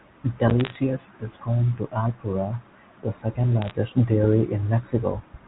Delicias is home to Alpura, the second largest dairy in Mexico.